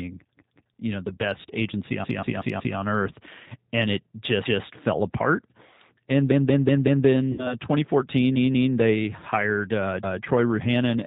you know, the best agency on earth and it just fell apart. And then 2014, they hired uh, Troy Ruhanen